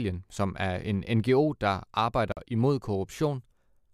som er en NGO, der arbejder imod korruption,